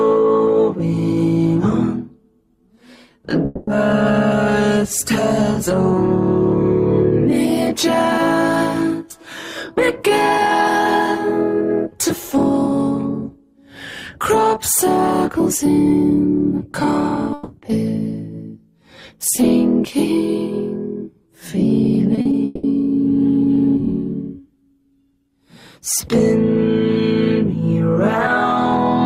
going on? The dust has only just begun to fall. Crop circles in the car sinking feeling. Spin me round